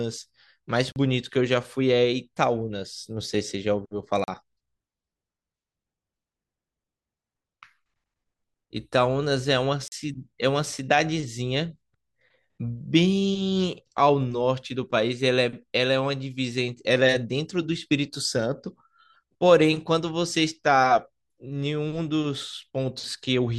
mais bonito que eu já fui é Itaúnas. Não sei se você já ouviu falar. Itaúnas é uma, ci- é uma cidadezinha bem ao norte do país. Ela é, ela é uma divisa, en- ela é dentro do Espírito Santo. Porém, quando você está em um dos pontos que o